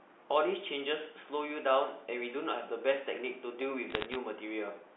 all these changes slow you down and we do not have the best technique to deal with the new material